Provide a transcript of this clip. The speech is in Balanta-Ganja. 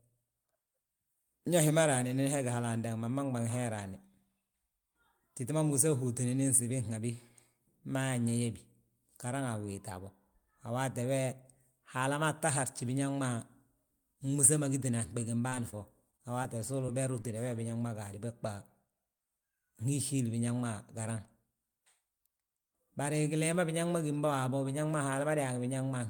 ñe hi ma raanani he ga hala andaŋ maman ɓaŋ hee raani. Titi ma múse hútini nsibi nhabi, mma yaan yaa yebi, garaŋaa wwéeti habo. Waati we Haala maa tta harji biñaŋ ma, gmúse ma gitini a fnɓingim bâan fo. A waati we sulu uber utida wee biñaŋ ma gaadi bég bà gihihiili biñaŋ ma garaŋ; Bari gilee ma biñaŋ ma gimbo, waabo biñaŋ ma Haala ma daangi biñaŋ ma a